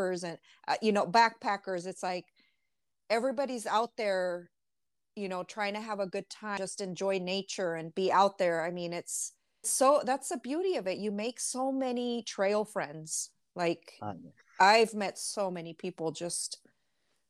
and uh, you know backpackers it's like everybody's out there you know trying to have a good time just enjoy nature and be out there i mean it's it's so that's the beauty of it you make so many trail friends like uh, i've met so many people just